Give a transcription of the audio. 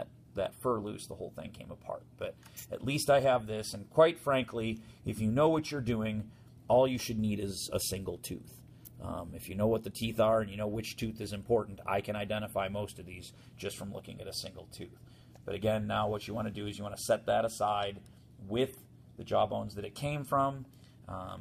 that fur loose, the whole thing came apart. But at least I have this, and quite frankly, if you know what you're doing, all you should need is a single tooth. Um, if you know what the teeth are and you know which tooth is important, I can identify most of these just from looking at a single tooth. But again, now what you want to do is you want to set that aside with the jawbones that it came from. Um,